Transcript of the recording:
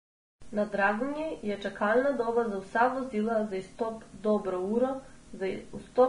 Na Dragonji je čakalna doba za vsa vozila za izstop dobro uro, za vstop